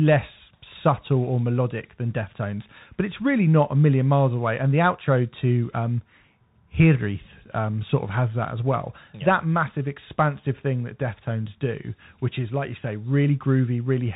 less subtle or melodic than Deftones. But it's really not a million miles away. And the outro to um, Hiraeth um, sort of has that as well. Yeah. That massive expansive thing that Deftones do, which is like you say, really groovy, really